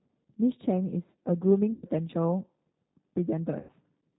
Miss Chang is a grooming potential presenters